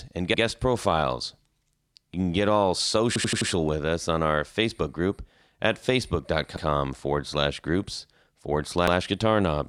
and guest profiles. You can get all social with us on our Facebook group at facebook.com forward slash groups forward slash guitar knobs.